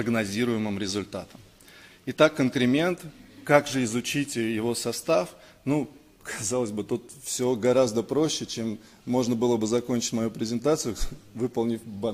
прогнозируемым результатом. Итак, конкремент, как же изучить его состав? Ну, казалось бы, тут все гораздо проще, чем можно было бы закончить мою презентацию, выполнив банальную